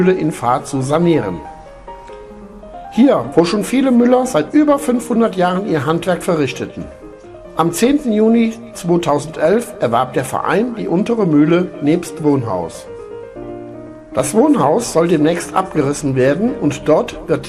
in Fahr zu sanieren. Hier, wo schon viele Müller seit über 500 Jahren ihr Handwerk verrichteten. Am 10. Juni 2011 erwarb der Verein die untere Mühle nebst Wohnhaus. Das Wohnhaus soll demnächst abgerissen werden und dort wird